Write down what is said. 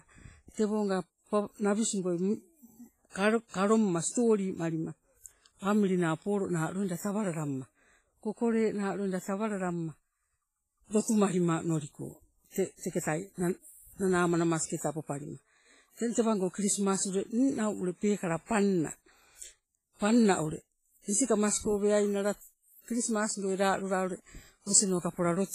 pa- navisgoi kalomma stoli malima, amili naa polo naa loida tawalalamma, kokole naa loida tawalalamma lotumalima onoliko, te teketai nanama namasketai popalima. Teng tewango klismas ule ninau ule peekala panna, panna ule isikamasko weainala kilismasgoi lalula ule osinoka pola